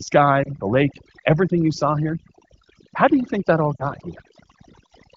sky, the lake, everything you saw here. How do you think that all got here?